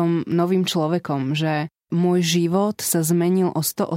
som novým človekom, že môj život sa zmenil o